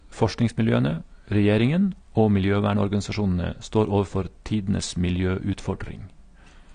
forskningsmiljøene, regjeringen og miljøvernorganisasjonene står overfor tidenes miljøutfordring.